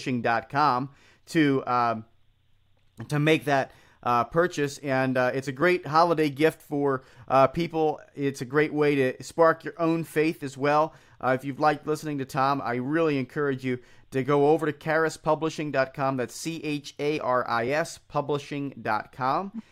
charispublishing.com to um, to make that uh, purchase, and uh, it's a great holiday gift for uh, people. It's a great way to spark your own faith as well. Uh, if you've liked listening to Tom, I really encourage you to go over to charispublishing.com. That's C H A R I S publishing.com